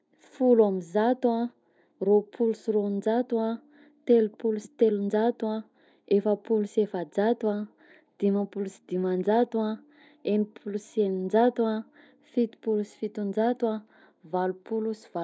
folo amby zato a, roapolo sy roanjato a, telopolo sy telonjato a, efapolo sy efajato a, dimampolo sy dimanjato a, enipolo sy aninjato a, fitopolo sy fitonjato a, valopolo sy valonjato a, sivifolo sy